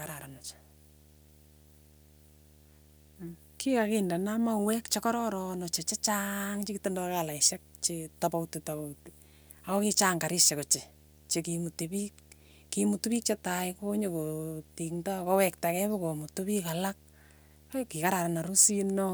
kakararan ochei, mm kikakindana mauwek che kororon ochei che chaang chekitindoi kalaishek che tapauiti tapauti, ako kichang karishek ochei chekimuti piik, kimuuti pik chetai konyoko ting'ta akowektakei pokomutu piik alak, hei kikararan arusit no,